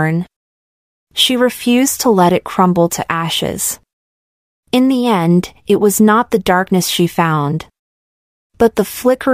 worn, she refused to let it crumble to ashes. In the end, it was not the darkness she found, but the flickering